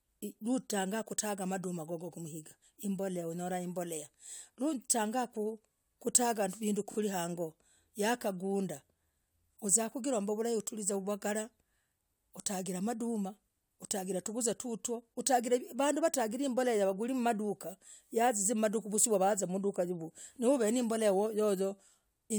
noo tanga kutaga maduma gogo gumwigah. himbolea hunyalah himbolea noo tanga kutaga vinduu kwiri hangoo yakanguundah ujagakukulombah vulai utuliaza huvagalah nomalah utagilah maduma utagilah tu zuguzah tutwo vanduu nawajagaa vazia mduuka kungulah imborera uvenaimbolerah yoyoyo